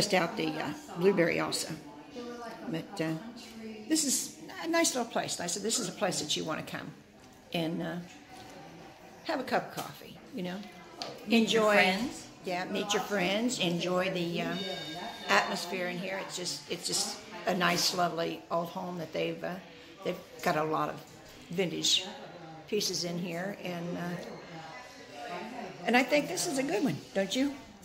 test out the uh, blueberry also. But uh, this is a nice little place. I said, this is a place that you want to come and uh, have a cup of coffee, you know enjoy. friends. Yeah, meet your friends. Enjoy the uh, atmosphere in here. It's just it's just a nice, lovely old home that they've uh, they've got a lot of vintage pieces in here, and uh, and I think this is a good one, don't you?